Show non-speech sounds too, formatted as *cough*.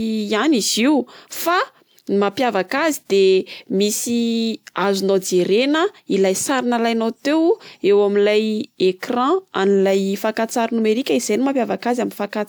*hesitation* ihany izy io fa ny mampiavaka azy de misy *hesitation* azona jerena ilay sary nalainao teo eo amin'ilay écran an'ilay fakantsary nomerika izay no mampiavaka azy amin'ny